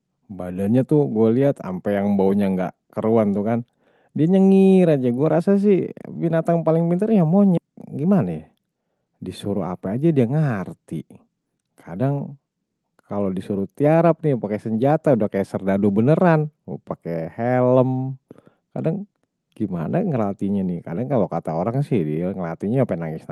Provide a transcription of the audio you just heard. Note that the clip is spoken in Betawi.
Badannya tuh gue lihat, sampai yang baunya nggak keruan tuh kan. Dia nyengir aja. Gue rasa sih binatang paling pintar ya monyet. gimana ya disuruh apa aja dia ngerti. Kadang kalau disuruh tiarap, pakai senjata udah kayak serdadu beneran, pakai helm. Kadang gimana ngelatihnya nih kadang kalau kata orang sih, dia ngelatihnye mau nangis-nangis